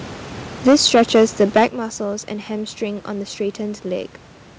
this stretches the back muscles and hamstring on the straightened leg